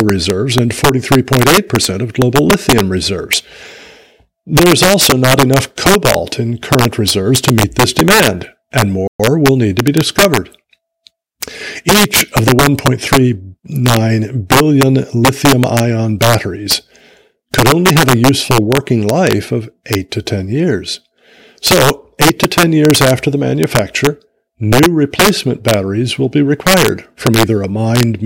reserves and 43.8% of global lithium reserves. There is also not enough cobalt in current reserves to meet this demand, and more will need to be discovered. Each of the 1.39 billion lithium ion batteries could only have a useful working life of 8 to 10 years. So, 8 to 10 years after the manufacture, new replacement batteries will be required from either a mined